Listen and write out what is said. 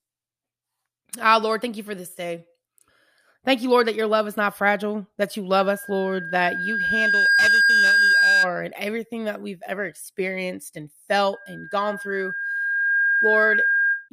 Ah, Lord, thank you for this day. Thank you, Lord, that your love is not fragile, that you love us, Lord, that you handle everything that we are and everything that we've ever experienced and felt and gone through. Lord,